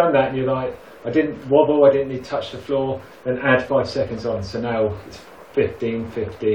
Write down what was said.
done that and you're like, I didn't wobble, I didn't need to touch the floor, then add five seconds on. So now it's 15, 15,